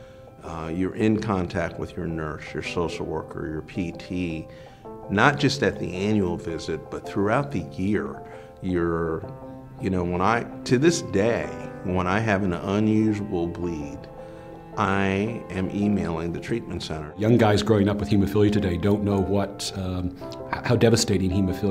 uh, you're in contact with your nurse, your social worker, your PT, not just at the annual visit, but throughout the year. You're, you know, when I, to this day, when I have an unusual bleed, I am emailing the treatment center. Young guys growing up with hemophilia today don't know what, um, how devastating hemophilia